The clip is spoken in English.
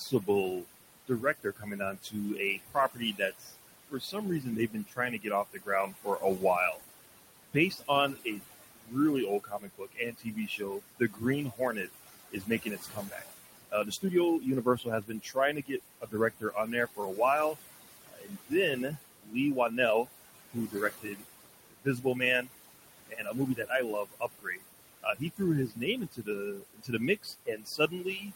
possible director coming on to a property that's for some reason they've been trying to get off the ground for a while. Based on a really old comic book and TV show, The Green Hornet is making its comeback. Uh, the studio Universal has been trying to get a director on there for a while. Uh, and then Leigh Whannell, who directed uh, Invisible Man and a movie that I love, Upgrade, uh, he threw his name into the into the mix, and suddenly